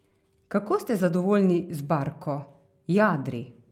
Kako ste zadovoljni z barko, jadri?